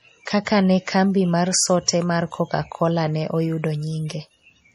kaka ne kambi mar sote mar koka-kola ne oyudo nyinge